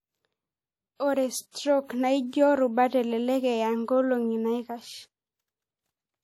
Ore stroke naijo rubat elelek eya ngolongi naikash.